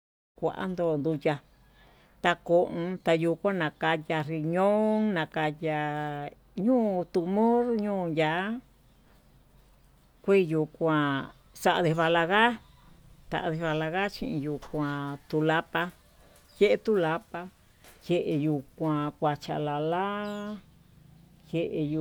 kuá kuando kuchiá takon tayuu konakachiá, riñon nakayiáñuu tuu monro ñuu ya'á kueyu kuan xale kualanguá tayii kalangua chin yuu kuan, tuu lapa yee tulapa yeyuu kuan kuacha lala keyuu